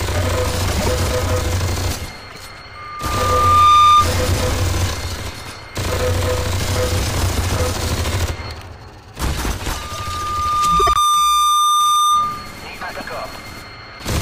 Need backup.